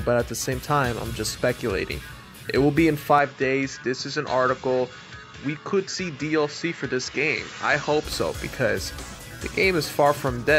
but at the same time, I'm just speculating. It will be in five days. This is an article. We could see DLC for this game. I hope so, because the game is far from dead